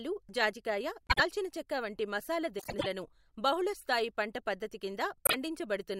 జాజికాయ, దాల్చినచెక్క వంటి మసాలా దినుసులను బహుళ స్థాయి పంట పద్ధతి కింద పండించబడుతున్నాయి.